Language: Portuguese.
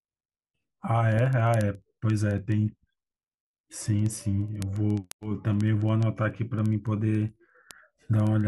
ah, é, ah, é, pois é, tem, sim, sim. Eu vou, eu também vou anotar aqui para mim poder dar uma